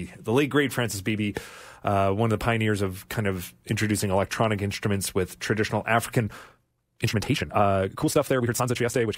the late great Francis Bebey, uh, one of the pioneers of kind of introducing electronic instruments with traditional African instrumentation. Uh, cool stuff there. We heard Sanza Tristesse, which came